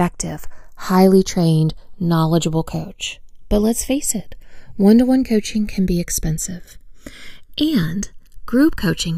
objective, highly trained, knowledgeable coach. But let's face it, one to one coaching can be expensive. And group coaching